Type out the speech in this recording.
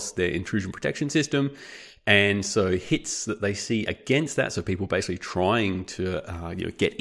their intrusion protection system. And so hits that they see against that, so people basically trying to uh, you know, get